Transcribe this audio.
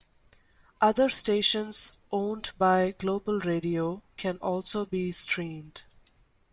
Other stations owned by Global Radio can also be streamed.